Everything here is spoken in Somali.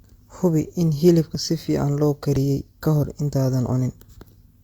Hubi in hilibka si fiican loo kariyey ka hor intaadan cunin.